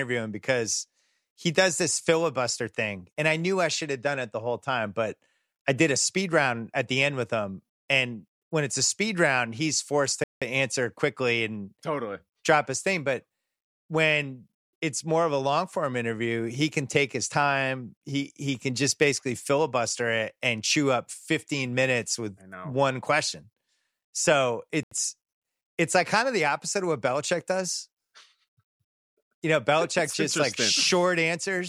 interview him because he does this filibuster thing, and I knew I should have done it the whole time, but I did a speed round at the end with him and when it's a speed round, he's forced to answer quickly and totally drop his thing. But when it's more of a long form interview, he can take his time. He he can just basically filibuster it and chew up 15 minutes with one question. So it's it's like kind of the opposite of what Belichick does. You know, Belichick just like short answers.